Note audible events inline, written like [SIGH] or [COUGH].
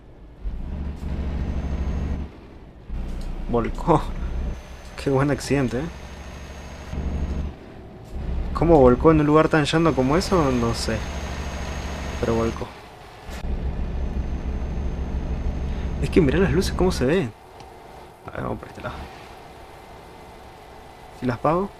Volcó. [LAUGHS] Qué buen accidente, ¿eh? ¿Cómo volcó en un lugar tan llano como eso? No sé. Pero volcó. Es que mirá las luces cómo se ven. A ver, vamos por este lado. Si las pago,